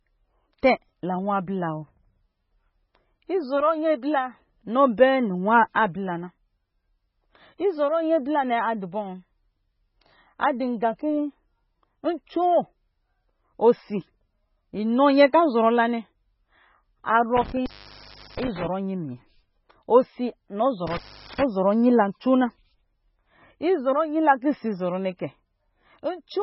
tɛ la nwa ablila wo lzɔrɔ nyi ablila nɔnbɛ ninwa ablila na izɔrɔ nyi ablila nɛ adu bɔ adu nga kɔ nwo osi inɔ nyɛ kɔ azɔrɔ la nɛ arɔ izɔrɔ nyi yɛ nɔ zɔrɔ zɔrɔ nyi la nwo na izɔrɔ nyi la kɔ osi zɔrɔ nɛ kɛ,